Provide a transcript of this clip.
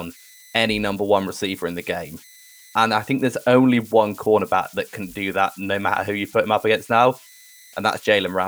any number one receiver in the game. And I think there's only one cornerback that can do that, no matter who you put him up against now, and that's Jalen